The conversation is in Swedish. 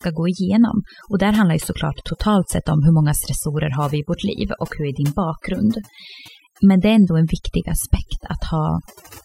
ska gå igenom. Och där handlar ju såklart totalt sett om hur många stressorer har vi i vårt liv och hur är din bakgrund. Men det är ändå en viktig aspekt att ha